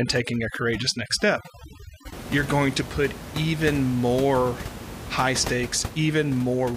and taking a courageous next step, you're going to put even more high stakes, even more